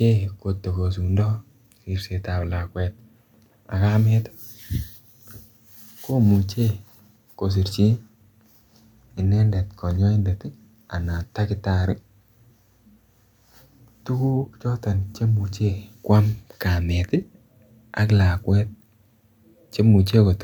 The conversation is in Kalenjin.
kitokosundo ripsetab lakwet ak kamet tii komuch kosirchi inendet konyoindet tii an takitari tukuk choton chemuche kwam kamet6tii ak lakwet chemuche